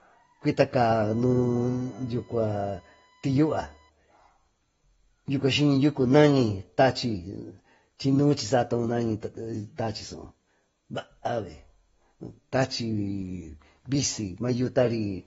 cuitacaa ñuu tiyua nañi tachi chinu chiysato suu baa tachy bisy mayuvi tari